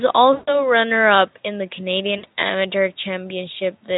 also runner-up in the Canadian Amateur Championship